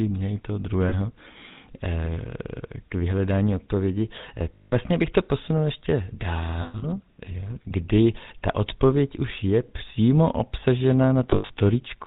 mě i toho druhého, Eh, k vyhledání odpovědi, eh, tak vlastně bych to posunul ještě dál, kdy ta odpověď už je přímo obsažena na tom storičku